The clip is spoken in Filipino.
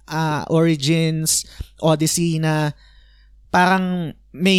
uh, Origins, Odyssey na parang may